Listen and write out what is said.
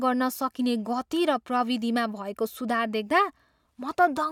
गर्न सकिने गति र प्रविधिमा भएको सुधार देख्दा म त